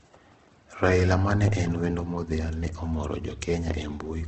Raila, mane en wendo modhial ne omoro jokenya e mbui kowacho kaka jothum ndiko.